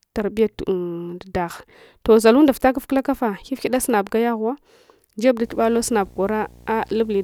tarbiya tun d’agh zaunɗa vita kuflakafah hifghiɗa sunab gayaghnwa jeb datubalo sunab kwora ah luble